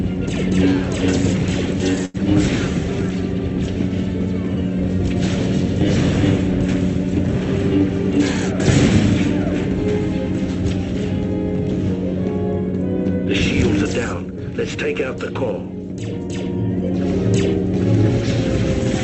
Let's take out the core.